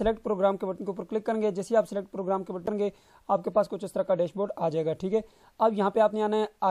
select program के button के ऊपर क्लिक करेंगे जैसे आप सिलेक्ट प्रोग्राम के बटन करेंगे आपके पास कुछ इस तरह का डैशबोर्ड आ जाएगा ठीक है अब यहाँ पे आपने आना है